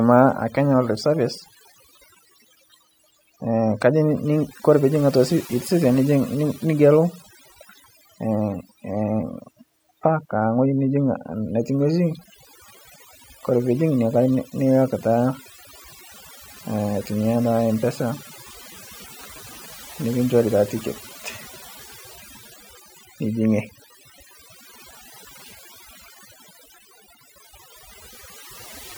aimaa Kenya wildlife service kajo kore pijing atua ecitisen nigelu park angoji nijing netii ng'wesi kore pijing ine nilak taa atumia naa mpesa nikinjori taa tiket nijing'ie